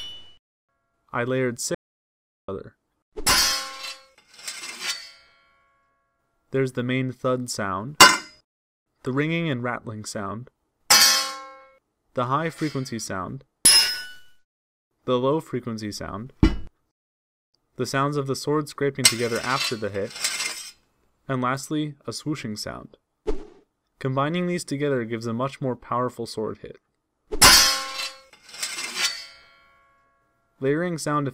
I layered six other. There's the main thud sound the ringing and rattling sound, the high frequency sound, the low frequency sound, the sounds of the sword scraping together after the hit, and lastly, a swooshing sound. Combining these together gives a much more powerful sword hit. Layering sound